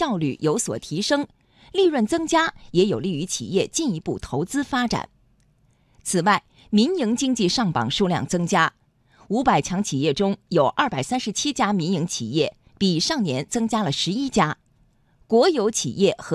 效率有所提升，利润增加也有利于企业进一步投资发展。”此外，民营经济上榜数量增加，五百强企业中有二百三十七家民营企业，比上年增加了十一家。国有企业和